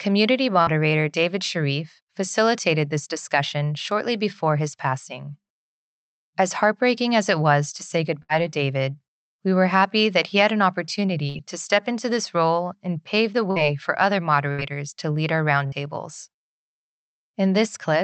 Community moderator David Sharif facilitated this discussion shortly before his passing. As heartbreaking as it was to say goodbye to David, we were happy that he had an opportunity to step into this role and pave the way for other moderators to lead our roundtables. In this clip,